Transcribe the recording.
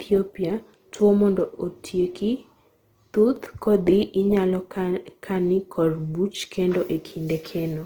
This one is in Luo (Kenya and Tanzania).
ithiopia; tuo mondo otieki thuth kodhi inyalo kani kor buch kendo e kinde keno